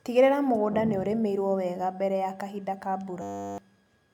Tigĩrĩra mũgunda nĩũrĩmĩirwo wega mbere ya kahinda ka mbura.